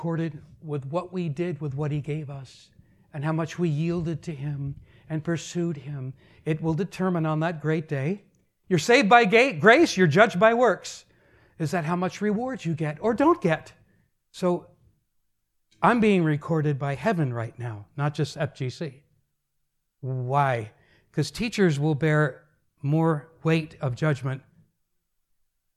recorded with what we did with what he gave us and how much we yielded to him and pursued him. It will determine on that great day you're saved by grace, you're judged by works. Is that how much reward you get or don't get? So I'm being recorded by heaven right now, not just FGC. Why? Because teachers will bear more weight of judgment